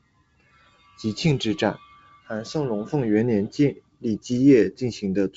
集庆之战，韩宋龙凤元年建立基业进行的